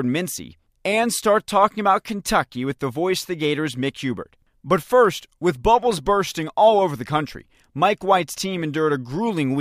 Mincy, and start talking about Kentucky with the voice of the Gators, Mick Hubert. But first, with bubbles bursting all over the country, Mike White's team endured a grueling